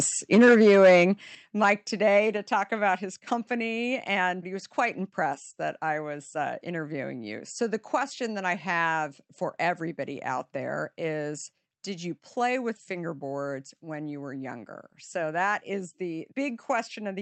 interviewing Mike today to talk about his company. And he was quite impressed that I was uh, interviewing you. So, the question that I have for everybody out there is did you play with fingerboards when you were younger? So that is the big question of